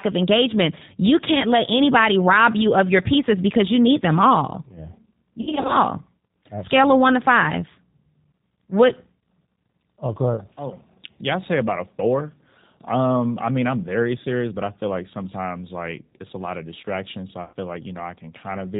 of engagement, you can't let anybody rob you of your pieces because you need them all. You need them all. Absolutely. Scale of one to five. What? Oh, go ahead. Oh, yeah, I say about a four. Um, I mean, I'm very serious, but I feel like sometimes like it's a lot of distraction. So I feel like you know I can kind of veer